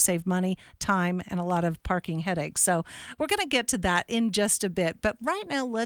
saved money, time, and a lot of parking headaches. So we're going to get to that in just a bit. But right now, let's